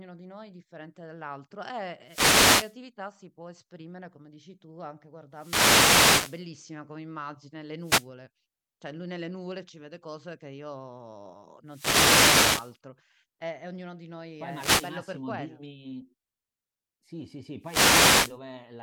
ognuno di noi differente dall'altro e, e, la creatività si può esprimere, come dici tu, anche guardando, che è bellissima come immagine, le nuvole. Cioè lui nelle nuvole ci vede cose che io non ci vedo, ci vedo altro. E, e ognuno di noi Poi è magari bello Massimo, per quello. Dimmi, sì, sì, sì, poi dimmi dov'è